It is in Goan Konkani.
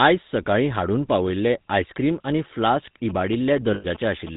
आयज सकाळीं हाडून पावयल्ले आयस्क्रीम आनी फ्लास्क इबाडिल्ल्या दर्जाचे आशिल्ले.